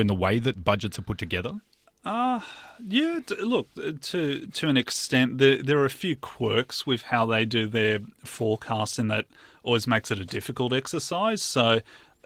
in the way that budgets are put together? Uh, yeah, look, to to an extent, there, there are a few quirks with how they do their forecasts, and that always makes it a difficult exercise. So